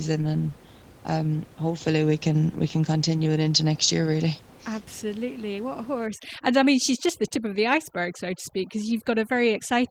and um, hopefully we can we can continue it into next year. Really. Absolutely. What a horse. And I mean, she's just the tip of the iceberg, so to speak, because you've got a very exciting